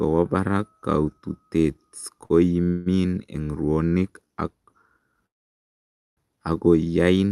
kowo barak koututet ,koimin en rwonik ak akoyain